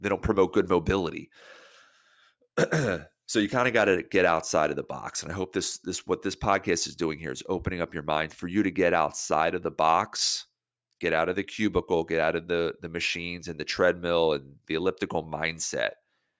they don't promote good mobility. so you kind of got to get outside of the box. And I hope this this what this podcast is doing here is opening up your mind for you to get outside of the box, get out of the cubicle, get out of the the machines and the treadmill and the elliptical mindset